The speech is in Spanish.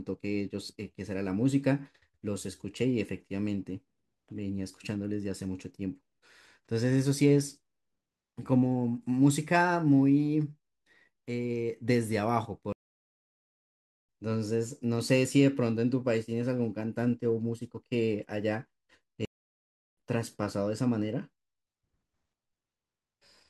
que ellos, eh, que esa era la música, los escuché y efectivamente venía escuchándoles de hace mucho tiempo. Entonces eso sí es como música muy eh, desde abajo, por Entonces, no sé si de pronto en tu país tienes algún cantante o músico que haya traspasado de esa manera.